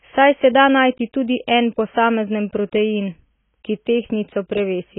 Saj se da najti tudi en posamezen protein, ki tehtnico prevesi.